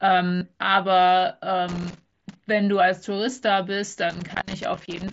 Ähm, aber ähm, wenn du als Tourist da bist, dann kann ich auf jeden